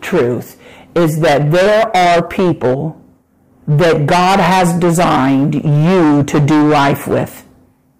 truth is that there are people that God has designed you to do life with